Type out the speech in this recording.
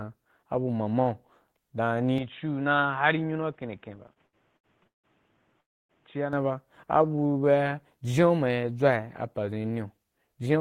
ko a bu ma ma’u dan ni yi ci’u nah har nyunu a keneken ba, ciya na ba a ba b ye ‘a ji ji a u ma yi dʒwa í a pedua ri ya yî nne yon, jiji a